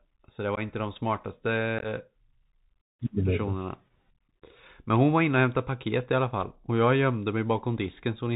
så det var inte de smartaste personerna. Men hon var inne och hämtade paket i alla fall. Och jag gömde mig bakom disken så hon